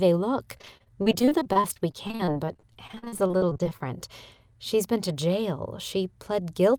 they look. We do the best we can, but Hannah's a little different. She's been to jail. She pled guilty